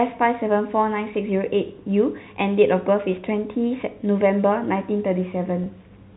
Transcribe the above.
S five seven four nine six zero eight U and date of birth is twentieth November nineteen thirty seven